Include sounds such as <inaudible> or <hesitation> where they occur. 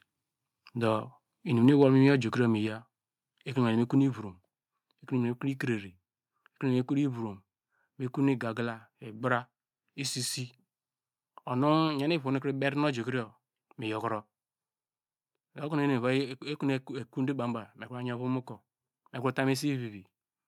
dow mum nu iwol mu iwin ojukroyor mi yaw, ekrenu ogbanke eni me kon ivromo ekrenu oqbanke me kon ikirere, ekre mikon ivirom, me kon igayila, igbra, isisi, nu, iyan ivonu ikri burnu ojukroyor miyorkro <hesitation> okonu ekonde mu bawnu baw ma yorn mu ivom ukur meda tamu esivivi